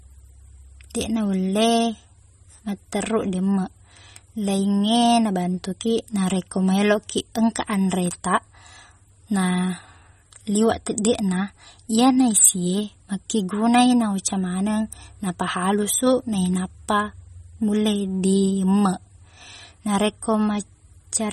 deqna ulle matterru diemmeq laingnge nabantukiq narekko maelokkiq engka anretaq naliweq teddeqna iyena isi e akkeguna i naoca maneng napahalusuq nainappa mulle diemmeq narekko maccaritakiq